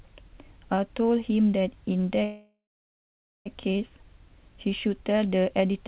I told him that in that case he should tell the editors